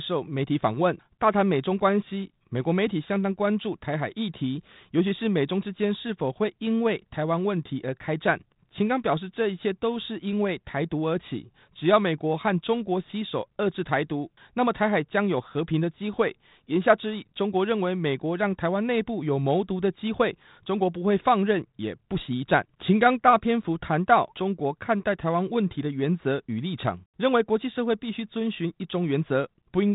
受媒体访问，大谈美中关系。美国媒体相当关注台海议题，尤其是美中之间是否会因为台湾问题而开战。秦刚表示，这一切都是因为台独而起。只要美国和中国携手遏制台独，那么台海将有和平的机会。言下之意，中国认为美国让台湾内部有谋独的机会，中国不会放任，也不惜一战。秦刚大篇幅谈到中国看待台湾问题的原则与立场，认为国际社会必须遵循一中原则。不应